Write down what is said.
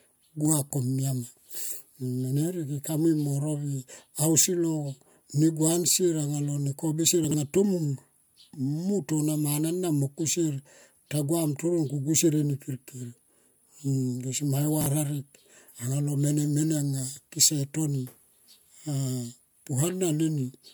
gua komia ma ike kamui mo ro vie asilo ne gue ansier anga tomung tona mana na mo kusier eni kir kir narek alo ne mene mene ke se toni pua na neni